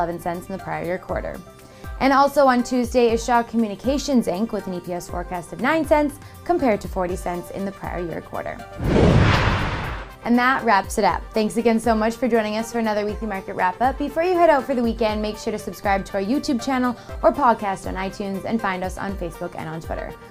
11 cents in the prior year quarter. And also on Tuesday is Shaw Communications Inc. with an EPS forecast of 9 cents compared to 40 cents in the prior year quarter. And that wraps it up. Thanks again so much for joining us for another weekly market wrap up. Before you head out for the weekend, make sure to subscribe to our YouTube channel or podcast on iTunes and find us on Facebook and on Twitter.